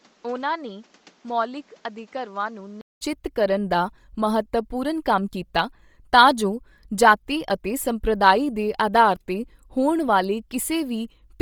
ਉਨ੍ਹਾਂ ਨੇ ਮੌਲਿਕ ਅਧਿਕਰਵਾਂ ਨੂੰ ਨਿਸ਼ਚਿਤ ਕਰਨ ਦਾ ਮਹੱਤਵਪੂਰਨ ਕੰਮ ਕੀਤਾ, ਤਾਂ ਜੋ ਜਾਤੀ ਅਤੇ ਸੰਪ੍ਰਦਾਇ ਦੇ ਅਧਾਰ ਤੇ ਹੋਣ ਵਾਲੇ ਕਿਸੇ ਵੀ